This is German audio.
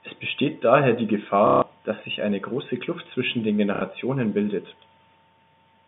Es besteht daher die Gefahr, dass sich eine große Kluft zwischen den Generationen bildet.